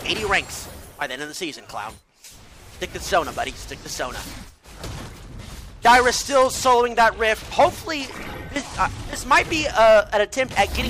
80 ranks by the end of the season, clown. Stick to Sona, buddy. Stick to Sona. Gyra still soloing that Rift. Hopefully, this, uh, this might be uh, an attempt at getting